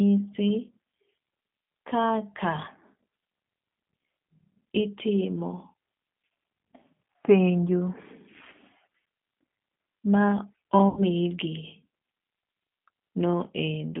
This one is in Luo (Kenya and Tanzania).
ranyisi kaka itimo penjo maomigi noendo.